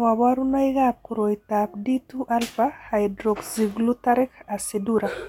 kabarunoikab koroitoab D 2 alpha hydroxyglutaric aciduria?